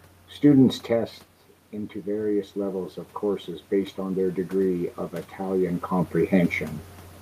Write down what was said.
Students test into various levels of courses based on their degree of Italian comprehension.